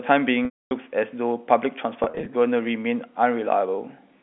time being looks as though public transport is going to remain unreliable